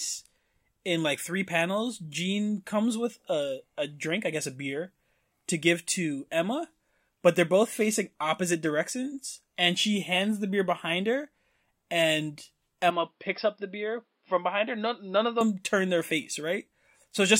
peace, in like three panels, Jean comes with a, a drink, I guess a beer, to give to Emma, but they're both facing opposite directions, and she hands the beer behind her and Emma picks up the beer from behind her. None, none of them turn their face, right? So just